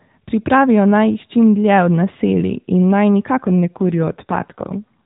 Pripravijo naj jih čim dlje od naselij in naj nikakor ne kurijo odpadkov.